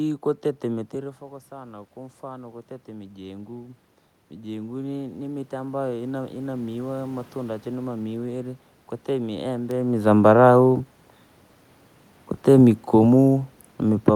kotite mutii inafokoo sanaa, kwamfano kotete mijenguu, mijenguu ni mitii ambayo ina- ina miwaa matunda chenu mamiwe ili, kotite miembe, mizambarau. kotite mikomu,